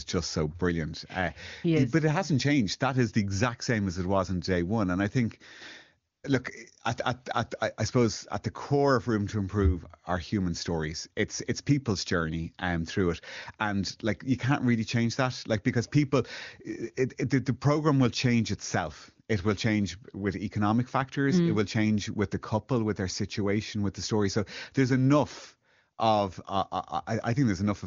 just so brilliant, uh, but it hasn't changed. That is the exact same as it was on day one, and I think look at, at, at, I suppose at the core of room to improve are human stories. It's it's people's journey um, through it, and like you can't really change that, like because people, it, it, the, the program will change itself. It will change with economic factors. Mm. It will change with the couple, with their situation, with the story. So there's enough of uh, uh, uh, I, I, think there's enough of